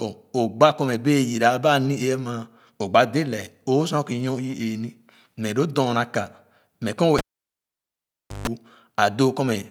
kɔ o gba kɔ mɛ bee yora ba anu-ee ama o gba de leece o sua kɔ e-nyor v-ee ni ne loo dorna ka mẹ ken o bee bu a doo kɔ ma